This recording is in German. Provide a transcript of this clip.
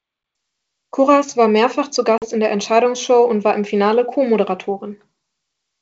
Kurras war mehrfach zu Gast in der Entscheidungsshow und war im Finale Co-Moderatorin.